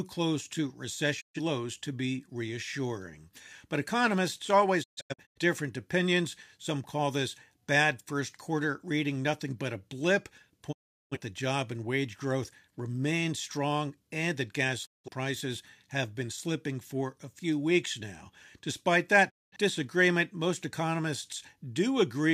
close to recession lows to be reassuring. But economists always have different opinions. Some call this bad first quarter reading nothing but a blip that job and wage growth remains strong and that gasoline prices have been slipping for a few weeks now. Despite that disagreement, most economists do agree